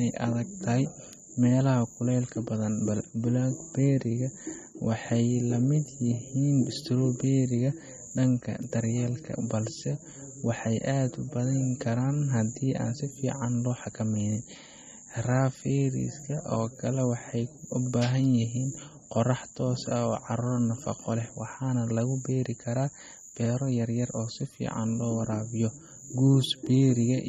ku adag tahay meelaha kulaylka badan. Blackberries waxay la mid yihiin strawberries dhanka daryeelka, balse waxay aad u badan karaan haddii aan si fiican loo xakameynin. Raspberries oo kale waxay u baahan yihiin qorrax toos ah iyo carro nafaqo leh, waxaana lagu beeri karaa beero yar yar oo si fiican loo waraabiyo. Gooseberries